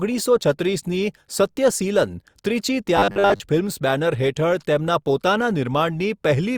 ઓગણીસસો છત્રીસની 'Satyaseelan' Trichy Thyagaraja Films banner હેઠળ તેમના પોતાના નિર્માણની પહેલી